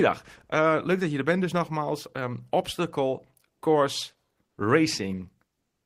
goeiedag. leuk dat je er bent dus nogmaals. Ehm, obstacle Course Racing.